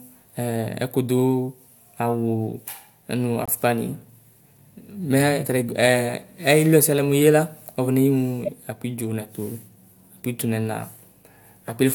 ɛɛ ɛkuduu, nu afukpa ni. Mɛɛ trɛbɛ eliɛsɛ mueyiela wuafoneyi mu akpidzo nɛtʋ, akoidʒonɛnaa, akpiliefua